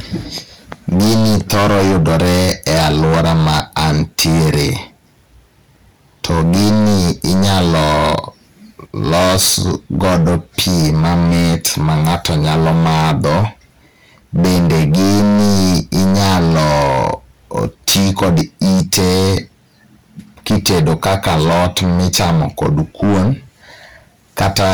Gini thoro yudore e alwora ma antiere. To gini inyalo los godo pi mamit ma ng'ato nyalo madho bende gini inyalo ti kod ite kitedo kaka alot michamo kod kuon, kata